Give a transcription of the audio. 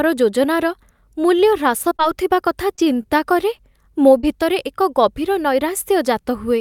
ଯୋଜନାର ମୂଲ୍ୟ ହ୍ରାସ ପାଉଥିବା କଥା ଚିନ୍ତା କରେ, ମୋ ଭିତରେ ଏକ ଗଭୀର ନୈରାଶ୍ୟ ଜାତ ହୁଏ।